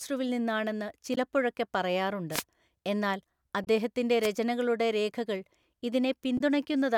ഖുസ്രുവില്‍നിന്നാണെന്നു ചിലപ്പോഴൊക്കെ പറയാറുണ്ട്, എന്നാൽ അദ്ദേഹത്തിന്റെ രചനകളുടെ രേഖകൾ ഇതിനെ പിന്തുണയ്ക്കുന്നതായി